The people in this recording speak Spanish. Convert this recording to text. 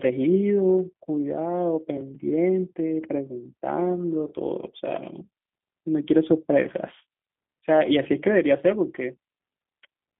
protegido, cuidado, pendiente, preguntando, todo, o sea, no, no quiero sorpresas. O sea, y así es que debería ser porque,